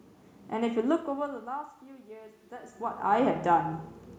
and if you look over the last few years that's what I have done